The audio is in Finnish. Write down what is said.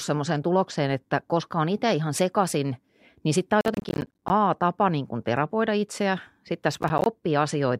semmoiseen tulokseen, että koska on itse ihan sekasin, niin sitten on jotenkin A, tapa niin kun terapoida itseä, sitten tässä vähän oppii asioita